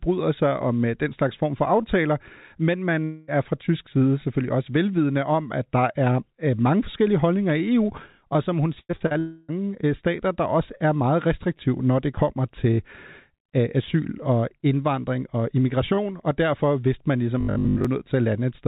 bryder sig om øh, den slags form for aftaler, men man er fra tysk side selvfølgelig også velvidende om, at der er øh, mange forskellige holdninger i EU, og som hun siger, særligt mange øh, stater, der også er meget restriktive, når det kommer til øh, asyl og indvandring og immigration, og derfor vidste man ligesom, at man blev nødt til at lande et